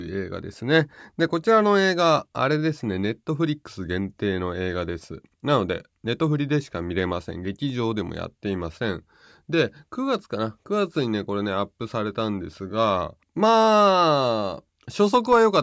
いう映画ですね。で、こちらの映画、あれですね、ネットフリックス限定の映画です。なので、ネットフリでしか見れません。劇場でもやっていません。で、9月かな ?9 月にね、これね、アップされたんですが、まあ、初速は良かっ